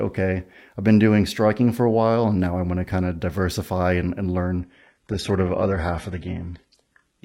okay, I've been doing striking for a while and now I want to kind of diversify and, and learn the sort of other half of the game.